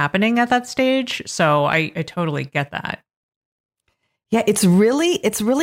happening at that stage so i, I totally get that yeah it's really it's really